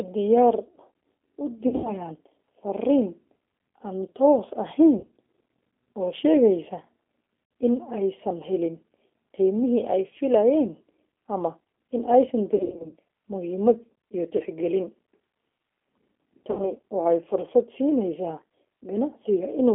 u dirayaan fariin aan toos ahayn oo sheegaysa in aysan helin qiimihii ay filayeen ama in aysan dareemin muhiimad iyo tixgelin. Tani waxay fursad siinaysaa ganacsiga inuu